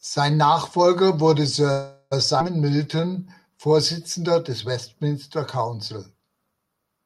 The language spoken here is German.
Sein Nachfolger wurde Sir Simon Milton, Vorsitzender des Westminster Council.